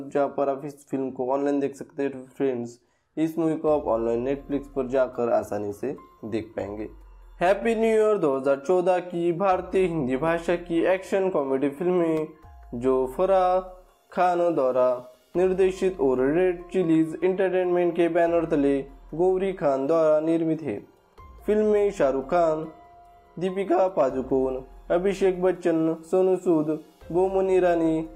जहाँ पर आप इस फिल्म को ऑनलाइन देख सकते हैं फ्रेंड्स इस मूवी को आप ऑनलाइन नेटफ्लिक्स पर जाकर आसानी से देख पाएंगे हैप्पी न्यू ईयर 2014 की भारतीय हिंदी भाषा की एक्शन कॉमेडी फिल्में जो फरा खान द्वारा निर्देशित और रेड चिलीज इंटरटेनमेंट के बैनर तले गौरी खान द्वारा निर्मित है फिल्म में शाहरुख खान दीपिका पादुकोण अभिषेक बच्चन सोनू सूद बोमन ईरानी